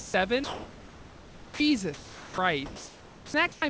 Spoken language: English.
seven. Jesus Christ. Snack time